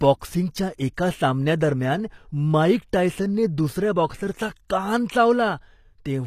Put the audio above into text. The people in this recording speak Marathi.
बॉक्सिंगच्या एका सामन्यादरम्यान माईक टायसनने दुसऱ्या बॉक्सरचा कान चावला तेव्हा